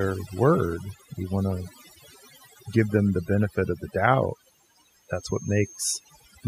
their word. We want to give them the benefit of the doubt. That's what makes